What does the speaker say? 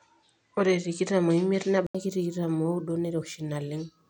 ore tikitam oimiet nebaiki tikitam ooudo neiroshi naleng